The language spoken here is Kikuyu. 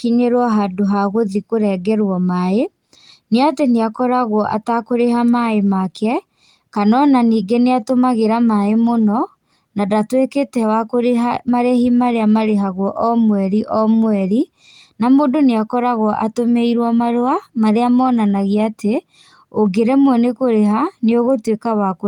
akinyĩrwo hagũthĩ kũrengerwo maĩ, nĩ atĩ nĩ akoragwo etakũrĩha maĩ make, kana ona ningĩ nĩ atũmagĩra maĩ mũno, na ndatuĩkĩte wa kũrĩha marĩhi marĩa marĩhagwo o mweri o mweri, na mũndũ nĩ akoragwo atũmĩirwo marũa, marĩa monanagia atĩ, ũngĩremwo nĩ kũrĩha, nĩ ũgũtuĩka wa